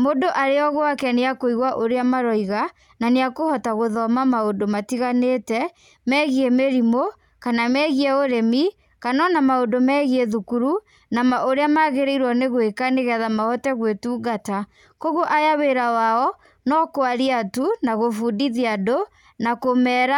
mũndũ arĩ o gwake nĩ akuigua ũrĩa maroiga, na nĩ akũhota gũthoma maũndũ matiganĩte megiĩ mĩrimũ kana megiĩ ũrĩmi, kana ona maũndũ megiĩ thukuru, na ũrĩa magĩrĩirwo nĩ gwĩka nĩ getha mahote gwĩtungata. Kũguo aya wĩra wao no kwaria tu, na gũbundithia andũ na kũmeera